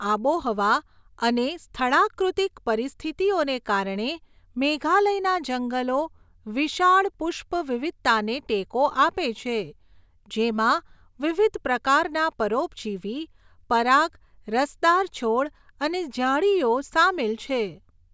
આબોહવા અને સ્થળાકૃતિક પરિસ્થિતિઓને કારણે, મેઘાલયના જંગલો વિશાળ પુષ્પ વિવિધતાને ટેકો આપે છે, જેમાં વિવિધ પ્રકારના પરોપજીવી, પરાગ, રસદાર છોડ અને ઝાડીઓ સામેલ છે.